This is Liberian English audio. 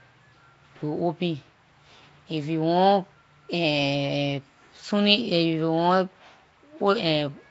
to open. If you want ehn- ehn something, if you want ehn